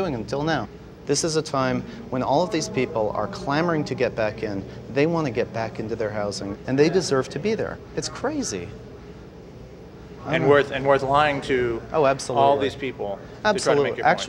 doing until now. This is a time when all of these people are clamoring to get back in. They want to get back into their housing, and they deserve to be there. It's crazy and uh-huh. worth and worth lying to oh absolutely all these people absolutely actually